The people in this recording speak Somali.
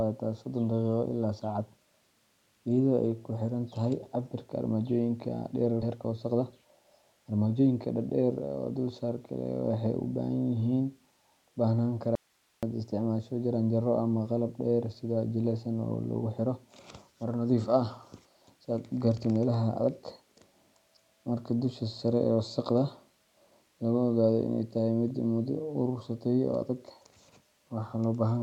qaadataa sodon daqiiqo ilaa saacad, iyadoo ay ku xirantahay cabbirka armaajooyinka, dhererkooda, heerka wasakhda. Armaajooyinka dhaadheer oo dulsaar adag leh waxay u baahan karaan inaad isticmaasho jaranjaro ama qalab dheer sida ul jilicsan oo lagu xiro maro nadiif ah si aad u gaarto meelaha adag. Marka dusha sare wasakhda lagu ogaado inay tahay mid muddo urursatay oo adag, waxaa loo baahan